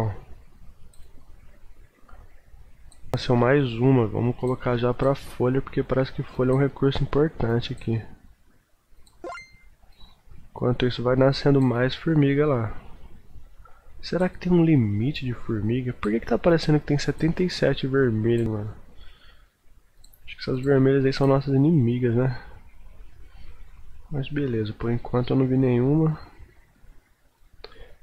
nasceu mais uma. Vamos colocar já pra folha, porque parece que folha é um recurso importante aqui. Enquanto isso vai nascendo mais formiga lá. Será que tem um limite de formiga? Por que, que tá parecendo que tem 77 vermelho mano? Acho que essas vermelhas aí são nossas inimigas, né? Mas beleza, por enquanto eu não vi nenhuma.